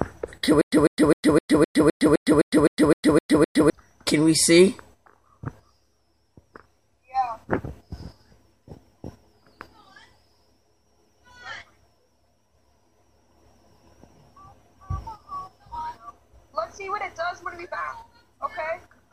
Can we Can we see? see what it does when we bounce. Okay?